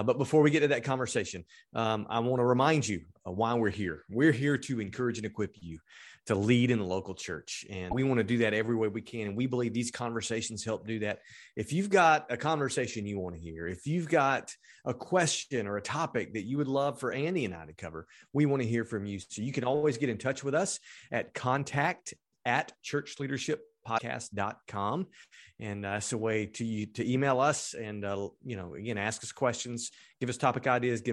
but before we get to that conversation, um, I want to remind you why we're here. We're here to encourage and equip you to lead in the local church. And we want to do that every way we can. And we believe these conversations help do that. If you've got a conversation you want to hear, if you've got a question or a topic that you would love for Andy and I to cover, we want to hear from you. So you can always get in touch with us at contact at churchleadershippodcast.com. And that's uh, a way to you to email us and, uh, you know, again, ask us questions, Give us topic ideas. Give